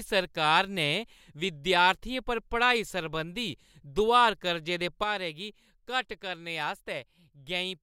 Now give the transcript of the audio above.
सरकार ने विद्यार्थियें पर पढ़ाई सरबंधी दुहार-कर्जे दे भारै गी घट्ट करने आस्तै गैईं